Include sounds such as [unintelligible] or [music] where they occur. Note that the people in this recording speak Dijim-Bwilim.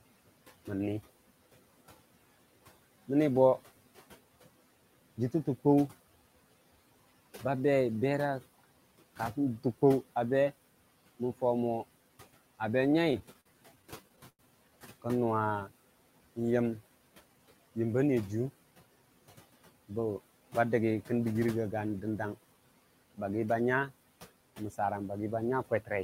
mən mən nii bo gəttə kwauu ba bai berə [unintelligible] jətta kwauu ba bai a be nya kən nuwa nyəm yəmba niya juwum bə ba dəggə kən dəggi rəga ganə dəndang baggi, ba nya məssarang baggi nya kwetterei